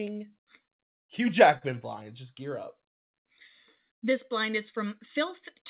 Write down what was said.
Hugh Jackman blind. Just gear up. This blind is from Filth to